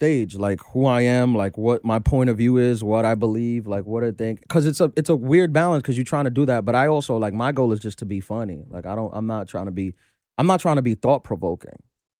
stage like who i am like what my point of view is what i believe like what i think because it's a it's a weird balance because you're trying to do that but i also like my goal is just to be funny like i don't i'm not trying to be i'm not trying to be thought-provoking